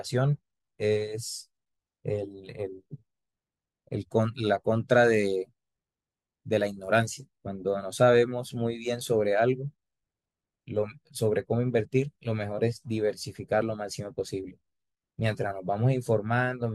es el, el- el con- la contra de, de la ignorancia. Cuando no sabemos muy bien sobre algo, lo- sobre cómo invertir, lo mejor es diversificar lo máximo posible. mientras nos vamos informando,